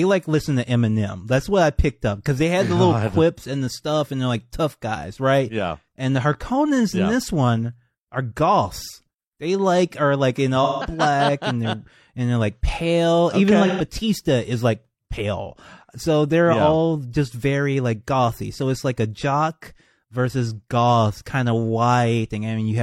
like listen to Eminem. That's what I picked up because they had the little quips and the stuff, and they're like tough guys, right? Yeah. And the Harkonnens yeah. in this one are goths. They like are like in all black and they're and they're like pale. Okay. Even like Bautista is like pale. So they're yeah. all just very like gothy. So it's like a jock versus goth kind of YA thing. I mean, you